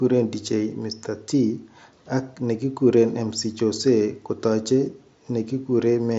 Dj Mr .T ak nekikure MC Jose kotajei nekikure